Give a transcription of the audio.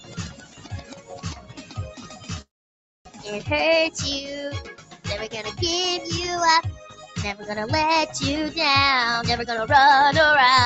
It hurts you. Never gonna give you up. Never gonna let you down. Never gonna run around.